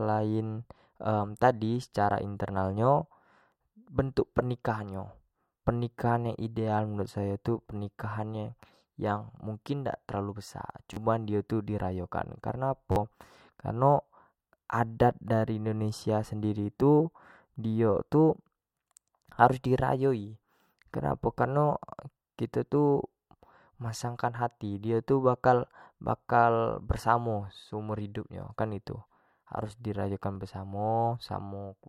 selain tadi secara interanal nyo bentuk pernikahan nyo, pernikahan ideal yang menurut sayo tu mungkin dio tu dak terlalu besak, cuman dio di rayo kan, kareno apo, kareno adat dari indonesia sendiri itu dio tu harus di rayo i, kareno apo kareno kito tu masang kan hati, dio tu bakal-bakal bersamo se umur hidup nyo kan harus di rayo kan bersamo- samo